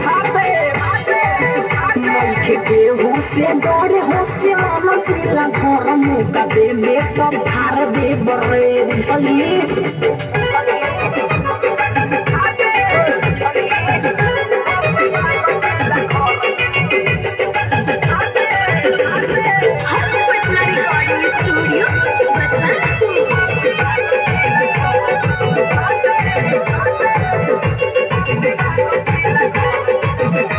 के बेहूसे डोरे होसे मानो चिल्ला घर मुंह का दे में तो भार दे बरे चली